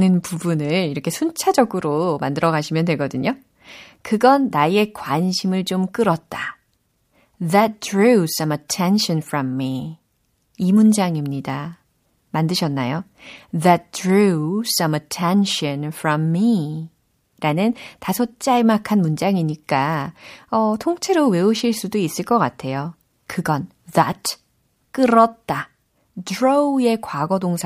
부분을 이렇게 순차적으로 만들어 가시면 되거든요. 그건 나의 관심을 좀 끌었다. That drew some attention from me. 이 문장입니다. 만드셨나요? That drew some attention from me. 라는 다소 짤막한 문장이니까, 어, 통째로 외우실 수도 있을 것 같아요. 그건 that, 끌었다. draw의 과거 동사로